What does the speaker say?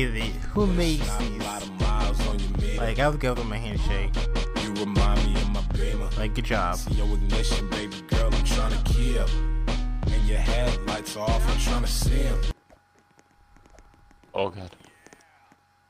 it? Who made these? Like, I was give them a handshake. You remind me of my beamer. Like, good job. See your ignition, baby girl, I'm trying to kill. And your headlights off, I'm trying to see him. Oh, God.